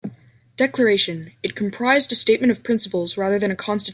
Declaration, it comprised a statement of principles rather than a constitution